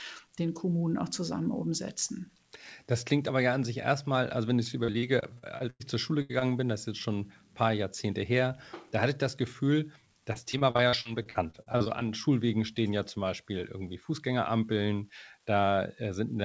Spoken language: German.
den Kommunen auch zusammen umsetzen. Das klingt aber ja an sich erstmal, also wenn ich es überlege, als ich zur Schule gegangen bin, das ist jetzt schon ein paar Jahrzehnte her, da hatte ich das Gefühl, das Thema war ja schon bekannt. Also an Schulwegen stehen ja zum Beispiel irgendwie Fußgängerampeln, da äh, sind in der